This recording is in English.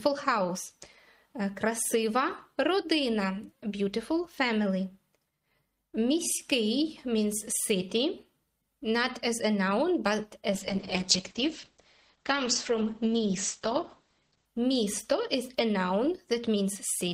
house. Uh, красива родина. Beautiful family. Міський means city, not as a noun, but as an adjective. Comes from місто. Місто is a noun that means